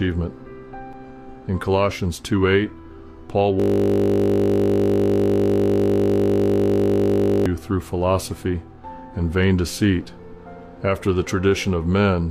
achievement. In Colossians 2:8, Paul you through philosophy and vain deceit." after the tradition of men,